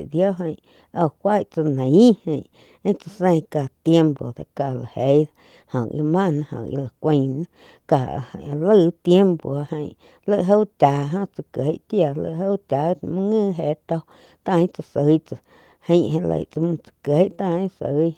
dio ain uh cuág cha nei íh tsá sein ká lai tiempo ká la gei oh li main náh jola cuáin náh ka lai laig tiempo ain laig jau chá jo chá kie chia lai jao chá muo nhi éh tó tain tsa soí ain já lei tsá mu tsá keih tain soi